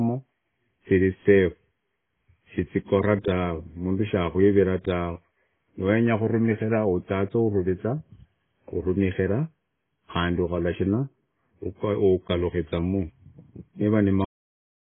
zirisafe shikhora tawe mundu shakwivira tawe nuwenya kurumukira uzia nururiza, uvumikira khandi ukora shina ukarukiza mu. niva